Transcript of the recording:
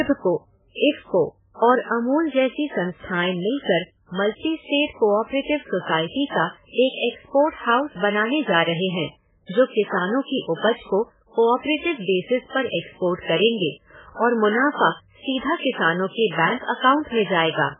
कृभको, इफको और अमूल जैसी संस्थाएँ मिलकर मल्टी स्टेट कोऑपरेटिव सोसाइटी का एक एक्सपोर्ट हाउस बनाने जा रहे हैं जो किसानों की उपज को कोऑपरेटिव बेसिस पर एक्सपोर्ट करेंगे और मुनाफा सीधा किसानों के बैंक अकाउंट में जाएगा